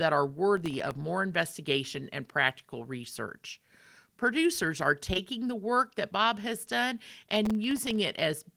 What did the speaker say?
that are worthy of more investigation and practical research. Producers are taking the work that Bob has done and using it as